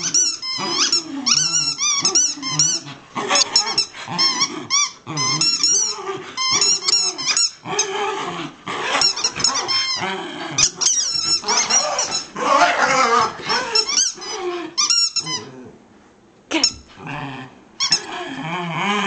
Oh,